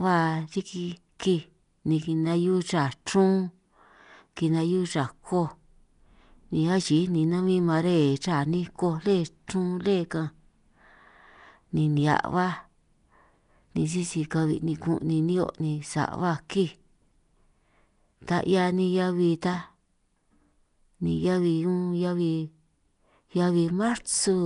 ba riki kij ni kina'hiu chrun raa chrun, kinahiu ra koj ni achij i ni nabin maree raa nej koj le, chrun lé ka'anj, ni nihia' baj ni sisi kabi ni kun' ni ni'hio' ni sa' ba kij, ta 'hia nej heabi ta ni heabi unn heabi heabi marsu.